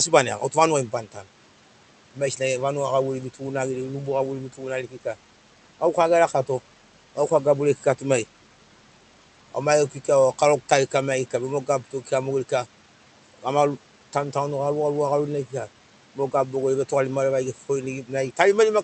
asi bana iago auto vanugai mo bana tanu maigesina vanuga gauveiri vetugunagiri rubu gauveiri vetugunagiri kika gauka gerakato gauka gaburiai kika tu mai au mai gegu kika o karogu kika tari mai geri kika be mo gab utu kika gama tanutagoni garugaruga gaurini nai kika mo gabu mogeri vetogari gefoforini nai tarimarima